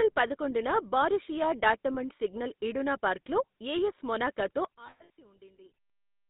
పదకొండున, Borussia Dortmund Signal Iduna పార్క్లో AS మొనాకోతో ఆడాల్సి ఉండింది.